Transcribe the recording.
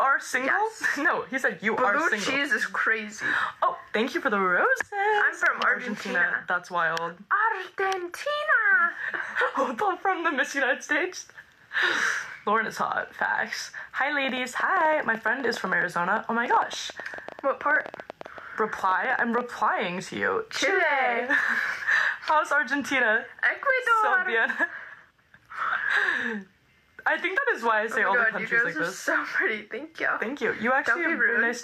are single? Yes. no, he said you Blue are single. cheese is crazy. Oh, thank you for the roses. I'm from Argentina. Argentina. That's wild. Argentina. oh, from the Miss United States is hot. Facts. Hi, ladies. Hi. My friend is from Arizona. Oh my gosh. What part? Reply. I'm replying to you. Chile. How's Argentina? Ecuador. Colombia. I think that is why I say oh all God, the countries like this. so pretty. Thank you. Thank you. You actually have a very nice